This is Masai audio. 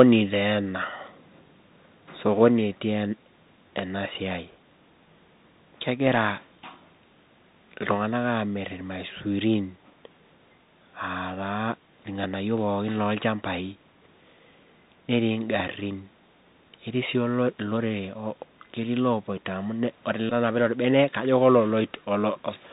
naa ena. sokoni etii ena siai, kegira iltunganak aamir ilmaisurin aa taa ilnganayioo pookin loolchampai. netii garin, netii sii ilorere. netii ilooloito. amu kajo ore onapita olbene. naa kajo kololoito.